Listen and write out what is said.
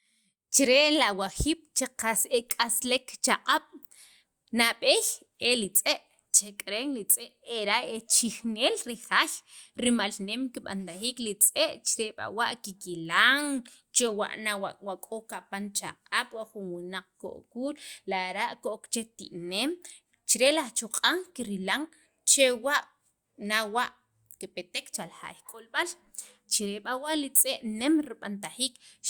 chire' li awajiib' che qas ek'aslek chaq'ab' nab'eey e li tz'e' chek'eren li tz'e' ara' chijneel re jaay rimal nem rib'antajiik i tz'e' kikilan chewa' nawa' kapan chaq'ab' k'o wunq ko'kuul lara' ko'k che ti'neem chire' laj choq'an kirilan chewa' nawa' kipetek cha li jaay k'olb'al che chire' b'awa' li tz'e' nem b'antajek